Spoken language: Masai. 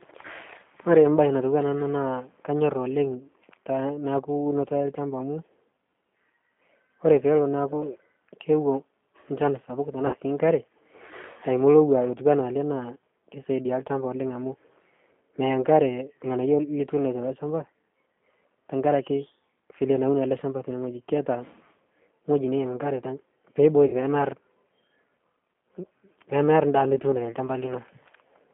kore mbai natuwana ana naa kanyor oleng' teneaku unoto e lshampa amu kore peelo naaku keewo nchan sapuk tanaa sii nkare aimu lowaaa otuwaa ale naa lkeisaidia lshampa oleng' amu meya nkare lghanayo lituuno teilo shamba tankarake vile nauno alee shamba tene nghoji keata nghoji neim nkare peibooyo pemear, pemear ndaa nituuno te lshampa linoo